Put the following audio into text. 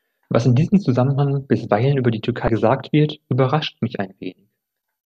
Was in diesem Zusammenhang bisweilen über die Türkei gesagt wird, überrascht mich ein wenig.